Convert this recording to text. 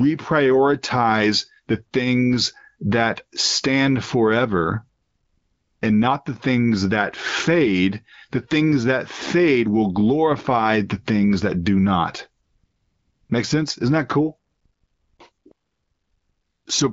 reprioritize the things that stand forever and not the things that fade, the things that fade will glorify the things that do not. Make sense? Isn't that cool? So,